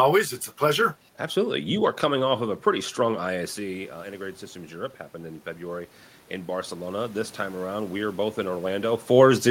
always, it's a pleasure. Absolutely. You are coming off of a pretty strong ISE uh, Integrated Systems Europe happened in February in Barcelona. This time around, we are both in Orlando.